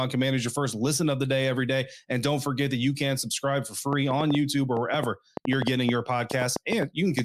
On Commanders your first listen of the day every day. And don't forget that you can subscribe for free on YouTube or wherever you're getting your podcast. And you can